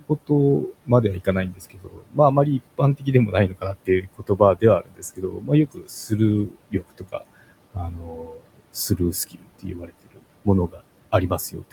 語とまではいかないんですけど、まあ、あまり一般的でもないのかなっていう言葉ではあるんですけど、まあ、よくスルー力とかあのスルースキルって言われてるものがありますよってことで